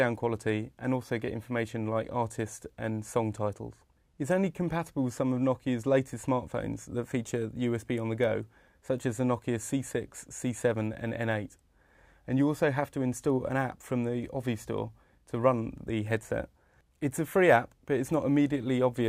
sound quality and also get information like artist and song titles. It's only compatible with some of Nokia's latest smartphones that feature USB on the go, such as the Nokia C6, C7 and N8. And you also have to install an app from the Ovi store to run the headset. It's a free app, but it's not immediately obvious